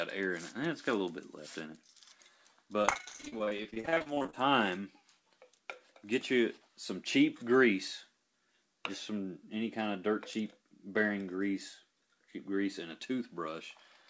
got air in it. And it's got a little bit left in it. But anyway, if you have more time, get you some cheap grease. Just some any kind of dirt cheap bearing grease, cheap grease and a toothbrush